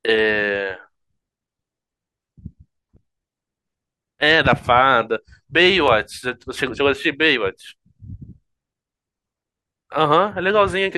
É, da Fada. Baywatch, você chegou, chegou a assistir Baywatch? Aham, é legalzinho.